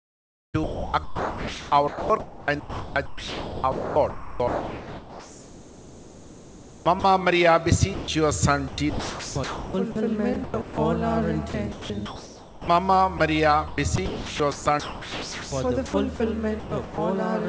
to accomplish our work and to achieve our goal. God will help us. Mama Maria, beseech your son Jesus. For the fulfillment of all our intentions Mama Maria, beseech your son Jesus. for the fulfillment of all our